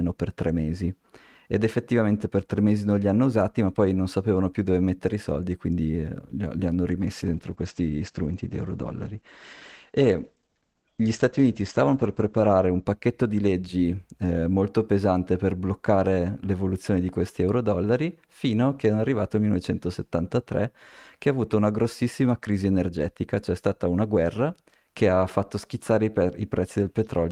per tre mesi. Ed effettivamente per tre mesi non li hanno usati, ma poi non sapevano più dove mettere i soldi, quindi eh, li hanno rimessi dentro questi strumenti di euro-dollari. E gli Stati Uniti stavano per preparare un pacchetto di leggi eh, molto pesante per bloccare l'evoluzione di questi euro-dollari fino a che è arrivato il 1973 che ha avuto una grossissima crisi energetica, cioè è stata una guerra che ha fatto schizzare i, per- i prezzi del petrolio